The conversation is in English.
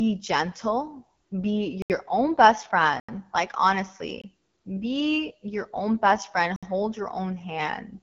be gentle, be your own best friend. Like, honestly, be your own best friend, hold your own hand.